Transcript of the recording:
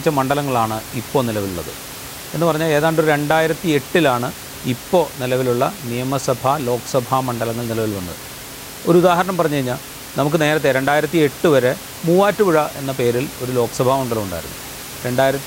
മണ്ഡലങ്ങളാണ് ഇപ്പോൾ നിലവിലുള്ളത് എന്ന് പറഞ്ഞാൽ ഏതാണ്ട് ഒരു രണ്ടായിരത്തി എട്ടിലാണ് ഇപ്പോൾ നിലവിലുള്ള നിയമസഭ ലോക്സഭാ മണ്ഡലങ്ങൾ നിലവിൽ വന്നത് ഒരു ഉദാഹരണം പറഞ്ഞു കഴിഞ്ഞാൽ നമുക്ക് നേരത്തെ രണ്ടായിരത്തി എട്ട് വരെ മൂവാറ്റുപുഴ എന്ന പേരിൽ ഒരു ലോക്സഭാ മണ്ഡലം ഉണ്ടായിരുന്നു രണ്ടായിരത്തി